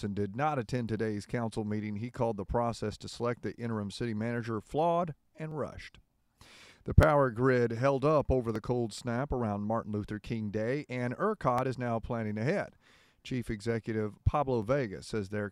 did not attend today's council meeting. He called the process to select the interim city manager flawed and rushed. The power grid held up over the cold snap around Martin Luther King Day, and ERCOT is now planning ahead. Chief Executive Pablo Vegas says they're